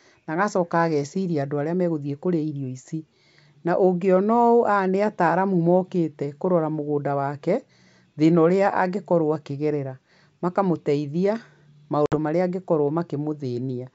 na agacoka ageciria andũ arĩa megũthiĩ kũrĩa irio ici, na ũngĩona ũũ aya nĩ ataramu mokĩte kũrora mũgũnda wake, thĩna ũrĩa angĩkorwo akĩgerera, makamũteithia maũndũ marĩa mangĩkorwo makĩmũthĩnia.